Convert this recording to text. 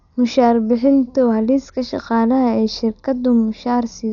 Mushaar bixinta Waa liiska shaqaalaha ay shirkadu mushaar